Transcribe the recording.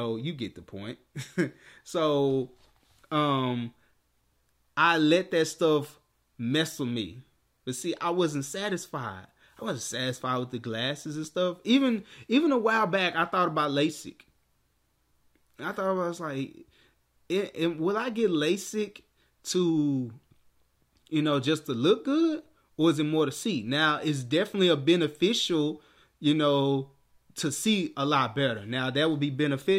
know, you get the point. so, um, I let that stuff mess with me, but see, I wasn't satisfied. I wasn't satisfied with the glasses and stuff. Even even a while back, I thought about LASIK. I thought I was like, it, it, will I get LASIK to you know, just to look good, or is it more to see? Now, it's definitely a beneficial, you know, to see a lot better. Now, that would be beneficial.